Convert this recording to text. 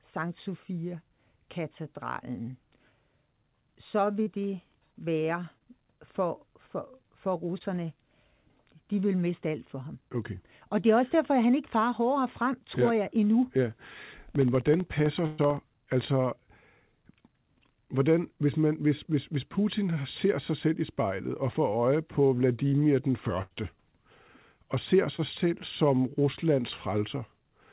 Sankt Sofia katedralen, så vil det være for, for, for russerne de vil miste alt for ham. Okay. Og det er også derfor, at han ikke farer hårdere frem, tror ja. jeg, endnu. Ja. Men hvordan passer så, altså, hvordan, hvis, man, hvis, hvis, hvis Putin ser sig selv i spejlet og får øje på Vladimir den Første, og ser sig selv som Ruslands frelser,